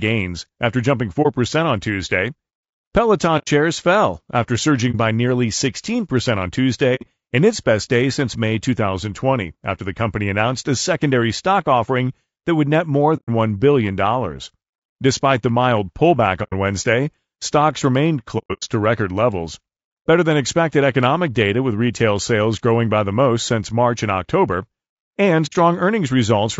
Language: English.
gains after jumping 4% on Tuesday. Peloton shares fell after surging by nearly 16% on Tuesday in its best day since May 2020, after the company announced a secondary stock offering that would net more $1 billion. Despite the mild pullback on Wednesday, stocks remained close to record levels, better than expected economic data with retail sales growing by the most since March and October, and strong earnings results for